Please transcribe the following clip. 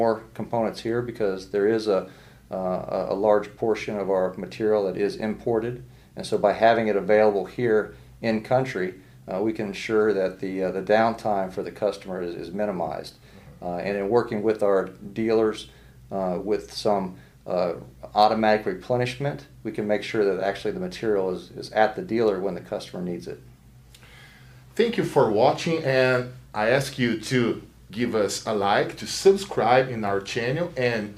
more components here because there is a, uh, a large portion of our material that is imported. And so by having it available here in country, uh, we can ensure that the, uh, the downtime for the customer is, is minimized. Uh, and in working with our dealers uh, with some uh, automatic replenishment, we can make sure that actually the material is, is at the dealer when the customer needs it. Thank you for watching and I ask you to give us a like, to subscribe in our channel, and